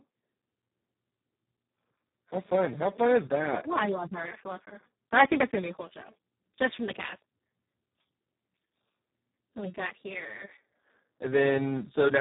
How fun! How fun is that? Oh, I love her. I love her. But I think that's gonna be a cool show, just from the cast. What we got here? And then, so